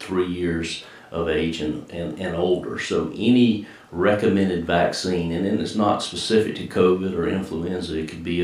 three years of age and, and, and older. So any recommended vaccine, and then it's not specific to COVID or influenza. It could be